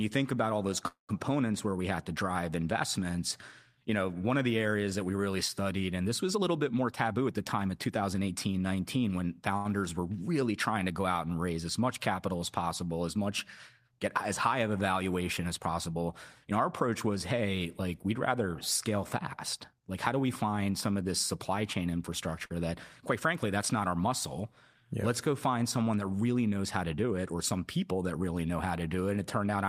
you think about all those components where we had to drive investments, you know, one of the areas that we really studied, and this was a little bit more taboo at the time of 2018, 19, when founders were really trying to go out and raise as much capital as possible, as much get as high of a valuation as possible. You know, our approach was, hey, like we'd rather scale fast. Like, how do we find some of this supply chain infrastructure that, quite frankly, that's not our muscle. Yep. Let's go find someone that really knows how to do it or some people that really know how to do it. And it turned out